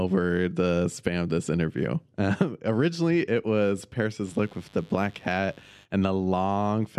over the span of this interview. Um, originally, it was Paris's look with the black hat and the long